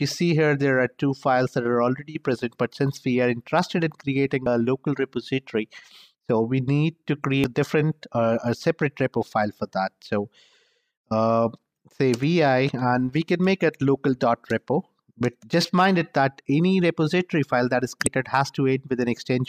you see here, there are two files that are already present, but since we are interested in creating a local repository, so we need to create a different, uh, a separate repo file for that. So uh, say vi, and we can make it local.repo. But just mind it that any repository file that is created has to end with an extension